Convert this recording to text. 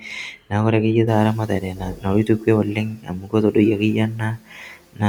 ore doi ena